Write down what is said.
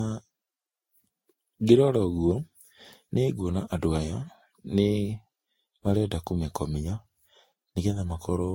ngĩrora ũguo nĩnguona andũ aya nĩmarenda kũmĩkomia, nĩgetha makorwo